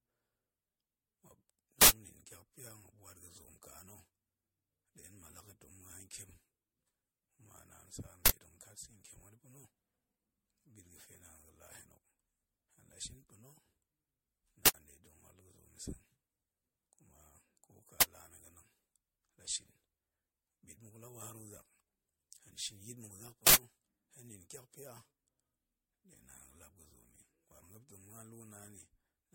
muop tong nin tyakpya muop wat ga̱ zoom nka̱ na̱, ɗe hen mallak yi tong muan ntiem kuma naan sa hen nɗe tong kat sa̱ntiem hok yi pa̱na̱, mbit ga̱fe naan ga̱la hen hok, hen la shin pa̱na̱, naan nɗe rong wat ga̱ zoom yi sem, kuma ko ka laa na̱ ga̱ nang, la shin, bit muk la waru zak, hen yit mma zak pa̱na̱, hen nin tyakpa ɗe naan ga̱ lap ga̱ zoom, hen waar muop tong muan lu naan nni,